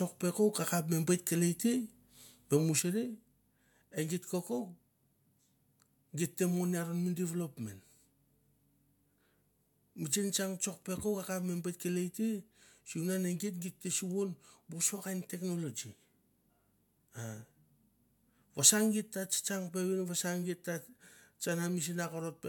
koukpeko akap me buet kelei te wemuraei egaet kokouk gete mon. Aren me development bu tsing tsang tsok pekou m buet kelei te gite suon busnakain technology a vasangit ta tsa tsang pevin vassangit ta tsana misna korot